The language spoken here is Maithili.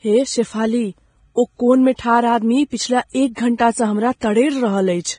हे शेफाली, ओ कोनमे ठाढ़ आदमी पछिला एक घण्टासँ हमरा तरेड़ रहल अछि।